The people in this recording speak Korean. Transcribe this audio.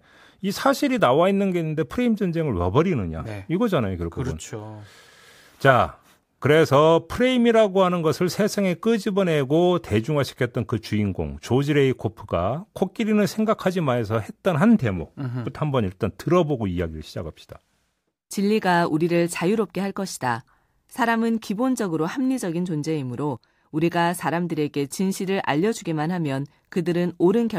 이 사실이 나와 있는 게 있는데 프레임 전쟁을 왜 벌이느냐 네. 이거잖아요 결국은. 그렇죠. 자 그래서 프레임이라고 하는 것을 세상에 끄집어내고 대중화시켰던 그 주인공 조지 레이코프가 코끼리는 생각하지 마에서 했던 한 대목부터 한번 일단 들어보고 이야기를 시작합시다. 진리가 우리를 자유롭게 할 것이다. 사람은 기본적으로 합리적인 존재이므로 우리가 사람들에게 진실을 알려주기만 하면 그들은 옳은